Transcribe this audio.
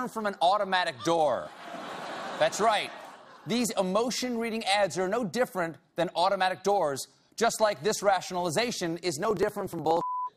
from an automatic door. That's right. These emotion reading ads are no different than automatic doors, just like this rationalization is no different from bull.